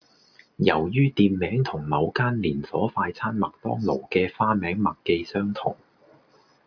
由於店名同某間連鎖快餐麥當勞嘅花名麥記相同